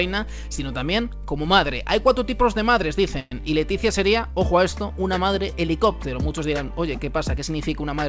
reina, sino también como madre. Hay cuatro tipos de madres, dicen, y Leticia sería, ojo a esto, una madre helicóptero. Muchos dirán, oye, ¿qué pasa? ¿Qué significa una madre